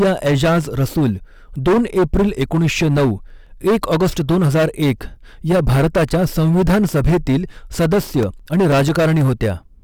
ऐजाज रसूल दोन एप्रिल एकोणीसशे नऊ, एक ऑगस्ट दोन हजार एक या भारताच्या संविधान सभेतील सदस्य आणि राजकारणी होत्या.